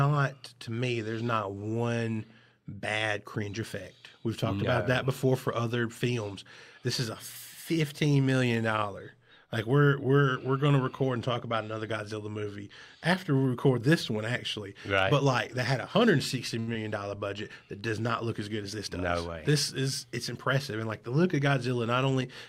not to me. There's not one bad cringe effect. We've talked no. about that before for other films. This is a fifteen million dollar like we're we're we're going to record and talk about another Godzilla movie after we record this one actually. Right. But like that had a hundred and sixty million dollar budget that does not look as good as this does. No way. This is it's impressive and like the look of Godzilla not only